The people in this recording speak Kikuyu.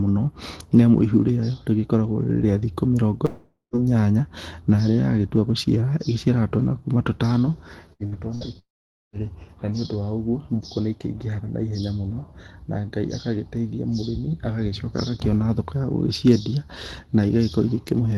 mũno nĩamu ihu riayo rĩgĩkoragwo rĩrĩ rĩa thikũ mĩrongo inyanya na rĩrĩa yagĩtua gũgĩciara ĩgĩciaraga twana kuma tũtano nginya twana ikũmi twĩrĩ na nĩ ũndũ wa ũgũo mbũkũ nĩ ĩkĩigĩhaga na ihenya mũno na Ngai agagĩteithia mũrĩmi agagĩcoka agakĩona thoko ya gũgĩciendia na igagĩkorwo igĩkĩmũhe